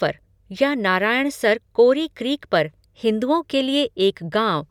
या नारायणसर कोरी क्रीक पर हिंदुओं के लिए एक गाँव